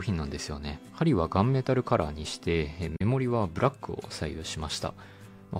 品なんですよね針はガンメタルカラーにしてメモリはブラックを採用しましたまあ、